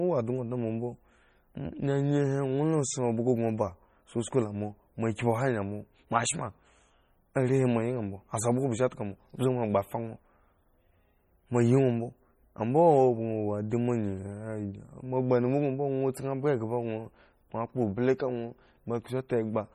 wo adoŋ dne moa mbo e nyenye hi ŋwo la si abhgo gŋo ba suskuŋ la moa moa kipho oha anyi mo moa shma are hi moa yi nha mbo a si bhgo ba si aka moa ombze moa kha fa ŋwo moa yi ŋwo mbo ambo owo boŋ wo a di moa ngyi eh moa kpha nmu ubin mbo ŋwo kpha zki abhgo eghgo eghba boŋ moa moa kpo mbli ka nu moa kso tagba